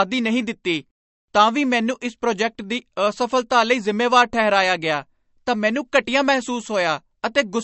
ਨਹੀਂ ਦਿੱਤੀ ਤਾਂ ਵੀ ਮੈਨੂੰ ਇਸ ਪ੍ਰੋਜੈਕਟ ਦੀ ਅਸਫਲਤਾ ਲਈ ਜ਼ਿੰਮੇਵਾਰ ਠਹਿਰਾਇਆ ਗਿਆ ਤਾਂ ਮੈਨੂੰ ਘਟੀਆ ਮਹਿਸੂਸ ਹੋਇਆ ਅਤੇ ਗੁੱਸਾ